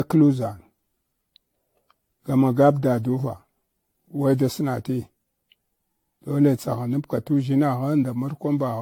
klu ʒang ga magah dada kam weh da shati? Dah tsaghanapka tuʒshimagha, nda man kwanbagho